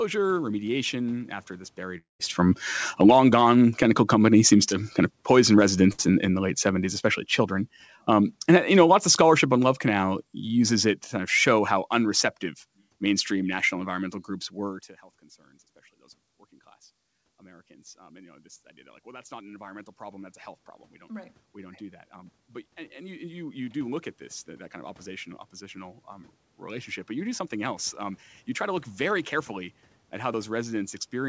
exposure, remediation after this buried waste from a long gone chemical company seems to kind of poison residents in, in the late 70s, especially children. Um, and you know, lots of scholarship on Love Canal uses it to kind of show how unreceptive mainstream national environmental groups were to health concerns, especially those of working class Americans. Um, and you know, this idea that like, well, that's not an environmental problem; that's a health problem. We don't right. we don't right. do that. Um, but and, and, you you you do look at this that, that kind of oppositional oppositional um, relationship, but you do something else. Um, you try to look very carefully at how those residents'